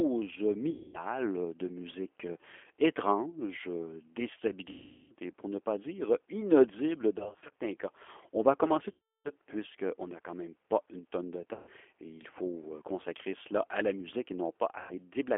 dose minimale de musique euh, étrange, euh, déstabilisante et pour ne pas dire inaudible dans certains cas. On va commencer puisqu'on n'a quand même pas une tonne de temps et il faut euh, consacrer cela à la musique et non pas à mes